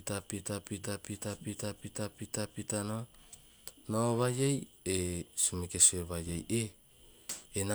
pita nao, nao vai iei e sumeke sue vai ei "eh ena